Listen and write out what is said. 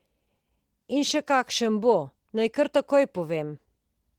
In še kakšen bo, naj kar takoj povem.